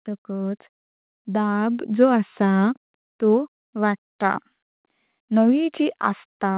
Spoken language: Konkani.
जातकाच डाब जो आसा तो वडता। नाळी जी आसता